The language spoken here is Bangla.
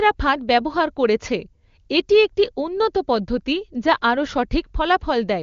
ফাঁদ ব্যবহার করেছে, এটি একটি উন্নত পদ্ধতি যা আরও সঠিক ফলাফল দেয়।